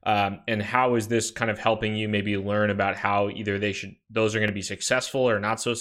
um, and how is this kind of helping you maybe learn about how either they should those are going to be successful or not so